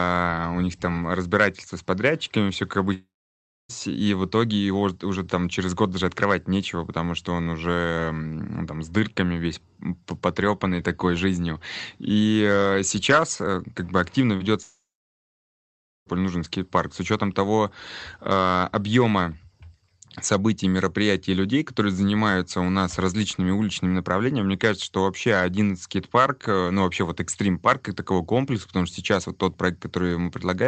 А, у них там разбирательство с подрядчиками, все как обычно и в итоге его уже там через год даже открывать нечего, потому что он уже ну, там с дырками весь потрепанный такой жизнью. И э, сейчас э, как бы активно ведется Ставрополь нужен скейт-парк с учетом того э, объема событий, мероприятий людей, которые занимаются у нас различными уличными направлениями. Мне кажется, что вообще один скейт-парк, э, ну вообще вот экстрим-парк как такого комплекса, потому что сейчас вот тот проект, который мы предлагаем